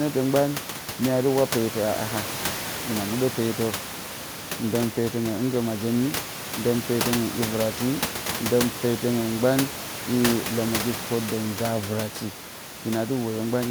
nǝ dǝ mgb an, mya dɨ wa peetǝ a haa, na muɗǝ peetǝ dǝng peetɨngɨn hɨngǝ ajenyi, dǝng peetɨngɨn i vɨrati, dǝng peetɨngɨn i lǝmǝgi kwoddǝ nza vɨrati. Hina dɨ woyo mgban